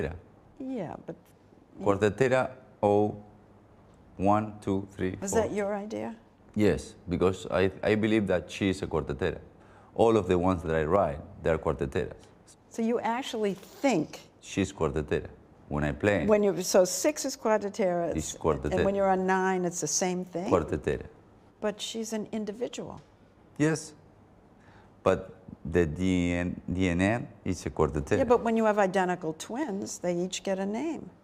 Yeah, but... Cuartetera O, one, two, three, Was four. that your idea? Yes, because I, I believe that she is a cuartetera. All of the ones that I write, they're cuarteteras. So you actually think... She's cuartetera when I play. When you so six is cuartetera. It's And when you're on nine, it's the same thing. Cuartetera. But she's an individual. Yes, but the DN, DNA is a cuartetera. Yeah, but when you have identical twins, they each get a name.